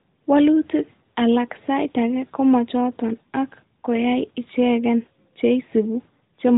Waluutik alak saaitage komachoton ak koyai icheken cheisibu